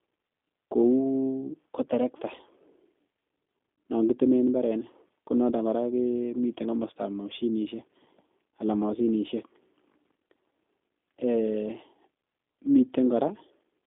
kouu koterekta. Nongitemen imbarenik ko noto miten kora nebo bek , konaton kora ko miten komosotab moshinisiek. Um miten kora